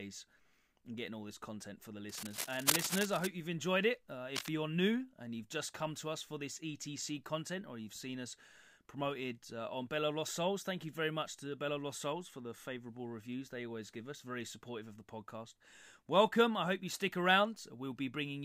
days and getting all this content for the listeners. And listeners, I hope you've enjoyed it. Uh, if you're new and you've just come to us for this ETC content or you've seen us promoted uh, on Bell of Lost Souls, thank you very much to Bell of Lost Souls for the favourable reviews they always give us. Very supportive of the podcast. Welcome. I hope you stick around. We'll be bringing